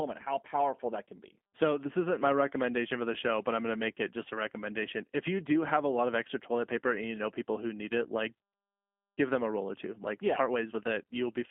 moment how powerful that can be. So this isn't my recommendation for the show, but I'm going to make it just a recommendation. If you do have a lot of extra toilet paper and you know people who need it, like give them a roll or two. Like yeah. part ways with it. You'll be